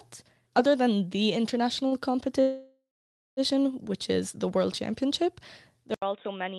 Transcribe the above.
other than the international competition, which is the World Championship, there are also many international competitions